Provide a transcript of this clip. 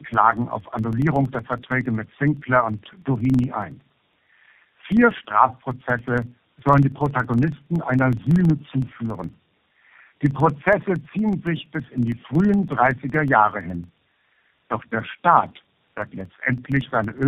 Zivilklagen auf Annullierung der Verträge mit Sinclair und Duhini ein. Vier Strafprozesse sollen die Protagonisten einer Sühne zuführen. Die Prozesse ziehen sich bis in die frühen 30er Jahre hin. Doch der Staat wird letztendlich seine